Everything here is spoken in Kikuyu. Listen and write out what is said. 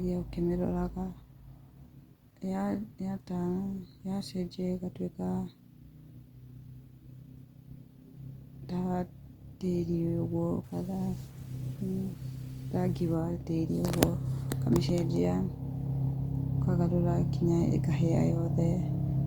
ũkĩmĩroraga ya turn, yacenjia ĩgatuĩka rangi wa tĩri ũguo ũkamĩcenjia ũkamĩgarũra nginya ĩkahĩa yothe,